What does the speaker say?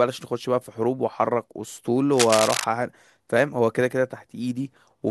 بلاش نخش بقى في حروب وحرك أسطول وأروح أح- فاهم هو كده كده تحت إيدي